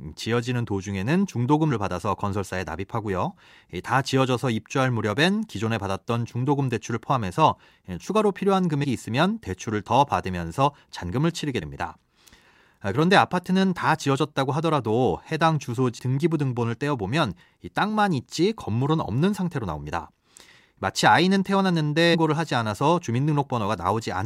지어지는 도중에는 중도금 받아서 건설사에 납입하고요. 다 지어져서 입주할 무렵엔 기존에 받았던 중도금 대출을 포함해서 예, 추가로 필요한 금액이 있으면 대출을 더 받으면서 잔금을 치르게 됩니다. 아, 그런데 아파트는 다 지어졌다고 하더라도 해당 주소지의 등기부 등본을 떼어보면 땅만 있지 건물은 없는 상태로 나옵니다. 마치 아이는 태어났는데 출생신고를 하지 않아서 주민등록번호가 나오지 않은